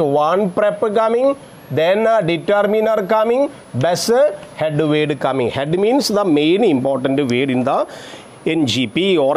one prep coming, then a determiner coming, Best head word coming. Head means the main important word in the NGP or